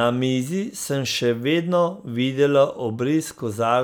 Na mizi sem še vedno videla obris kozarca